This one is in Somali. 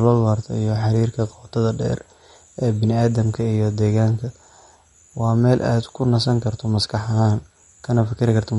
nolol waarta, iyo xiriirka qotada dheer ee bini'aadamka iyo deegaanka. Waa meel aad ku nasan karto maskax ahaan, kana fakari karto